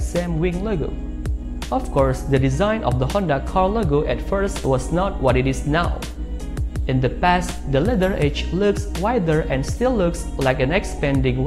same wing logo. Of course, the design of the Honda car logo at first was not what it is now. In the past, the letter H looks wider and still looks like an expanding